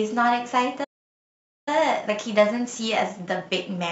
not excited like he doesn't see as the big